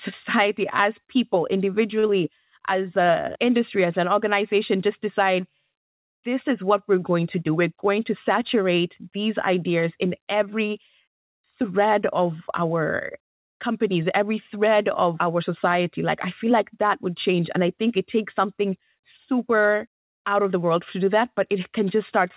society, as people, individually, as an industry, as an organization, just decide this is what we're going to do, we're going to saturate these ideas in every thread of our companies, every thread of our society. Like, I feel like that would change. And I think it takes something super out of the world to do that, but it can just start